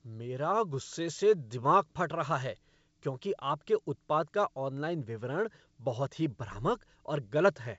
मेरा गुस्से से दिमाग फट रहा है क्योंकि आपके उत्पाद का ऑनलाइन विवरण बहुत ही भ्रामक और गलत है।